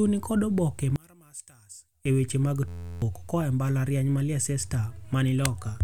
nikod oboke mar Masters e weche mag tudrwok koa e mbalariany ma Leicetser mani loka.